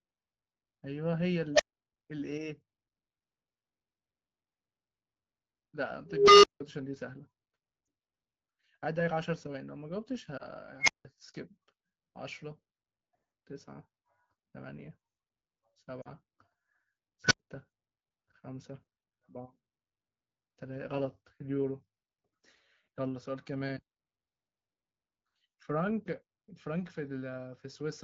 ايوه هي اللي الايه لا انت اختيارات عشان دي سهله عدى عليك 10 ثواني لو ما جاوبتش ه... هتسكيب 10 9 8 7 6 5 4 3 غلط اليورو يلا سؤال كمان فرانك الفرنك في ال- في سويسرا